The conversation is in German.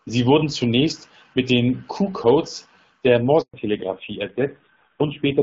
Sie wurden zunächst mit den Q-Codes der Morsetelegrafie ersetzt und später